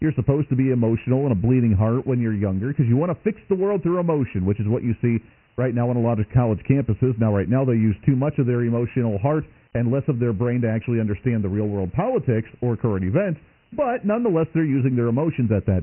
you're supposed to be emotional and a bleeding heart when you're younger because you want to fix the world through emotion, which is what you see right now on a lot of college campuses. Now, right now, they use too much of their emotional heart and less of their brain to actually understand the real world politics or current events. But nonetheless, they're using their emotions at that